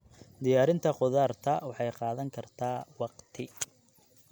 Diyaarinta khudaarta waxay qaadan kartaa waqti.